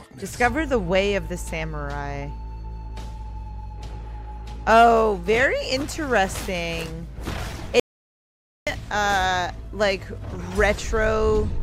Discover the way of the samurai. Oh, very interesting. It's uh like retro